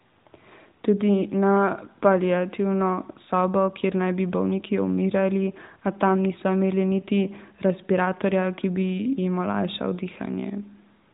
Tudi na paliativno sobo, kjer naj bi bolniki umirali, a tam niso imeli niti respiratorja, ki bi jim olajšal dihanje.